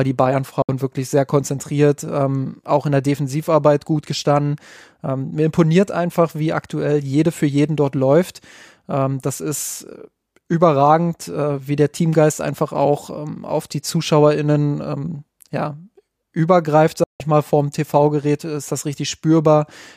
die Bayern-Frauen wirklich sehr konzentriert, ähm, auch in der Defensivarbeit gut gestanden. Ähm, mir imponiert einfach, wie aktuell jede für jeden dort läuft. Ähm, das ist äh, überragend, äh, wie der Teamgeist einfach auch ähm, auf die ZuschauerInnen ähm, ja, übergreift, sage ich mal, vorm TV-Gerät ist das richtig spürbar,